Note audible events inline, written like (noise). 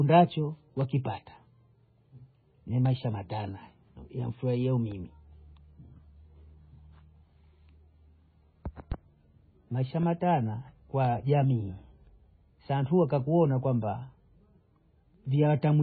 ukundacho wakipata (hesitation) ne Maisha matana yamfurahi yao mimi. Maisha matana jamii santuhu kakuona kwamba jiata